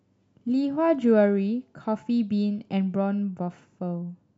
Lee Hwa Jewellery Coffee Bean and Braun Buffel